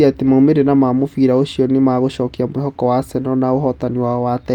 atĩ maũmirĩra ma mũbira ũcio nĩ magũcokia mwĩhoko wa Arsenal na ũhotani wao wa